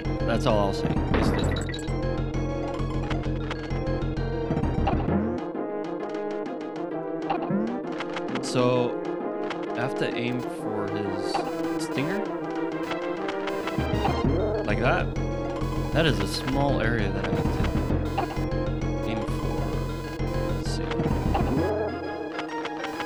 That's all I'll say. It's different. So I have to aim for his stinger? Like that? That is a small area that I have to aim for. Let's see.